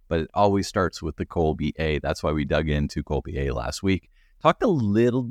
But it always starts with the Kolbe A. That's why we dug into Kolbe A last week. Talked a little